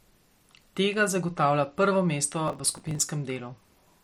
Tega zagotavlja prvo mesto v skupinskem delu.